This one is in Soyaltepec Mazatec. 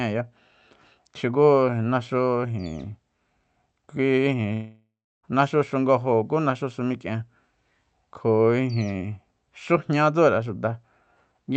xuku naxu ijin kui ijin naxu xungajo ku naxu samik'ien kjo ijin xujña tsure xuta